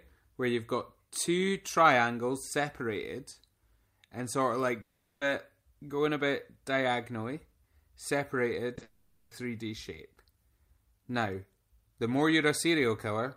Where you've got two triangles separated and sort of like bit going a bit diagonally, separated 3D shape. Now, the more you're a serial killer,